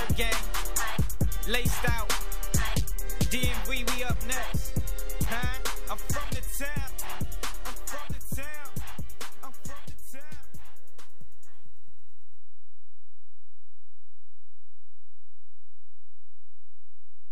Nerd Gang. Laced out. DMV, we up next. Huh? I'm from the town.